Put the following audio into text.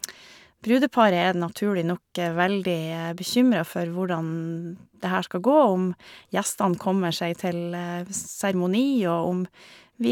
Brudeparet er naturlig nok veldig bekymret for hvordan det her skal gå, og om gjestene kommer seg til seremoni, og om vi